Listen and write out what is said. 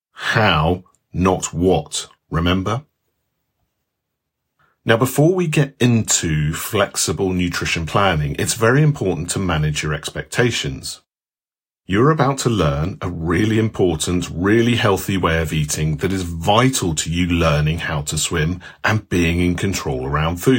How not what, remember? Now, before we get into flexible nutrition planning, it's very important to manage your expectations. You're about to learn a really important, really healthy way of eating that is vital to you learning how to swim and being in control around